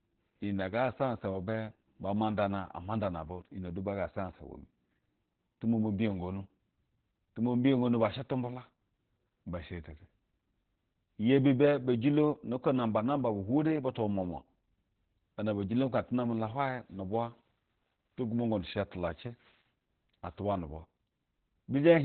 iyine ngaa zasa ahansa be, bumo ndana ama ndama bu iyi medu baa ga zasa ahansa iwe mi. Tu momo mbiyonogonu. Yumomo mbiyongonu ibe she tunubula. Ibe she hetene iyebi be biyejilo no ko namba, namba ha hwuri butu bu mwanwe. Gana biyejilo mi ko ate non ba la hwaye nu bwa. Tu gwumangonu sheywa talace atuba nubwa. Bi zhe